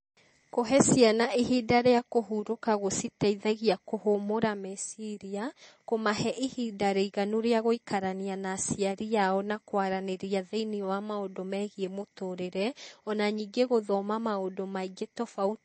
Kũhe ciana ihinda rĩa kũhurũka gũcitaithagia kũhũmũra meciria, kũmahe ihinda rĩiganu rĩa gũikarania na aciari ao na kwaranĩria thĩinĩ wa maũndũ megiĩ mũtũrĩre, ona ningĩ gũthoma maũndũ maingĩ tobauti